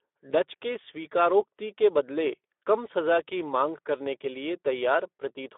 Dutch के स्वीकारोक्ति के बदले कम सजा की माँग करने के लिए तैयार प्रतीत